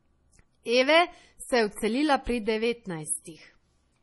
Eve se je odselila pri devetnajstih.